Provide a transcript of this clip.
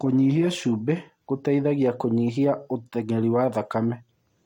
Kũnyĩhĩa cũmbĩ gũteĩthagĩa kũnyĩhĩa ũtengerĩ wa thakame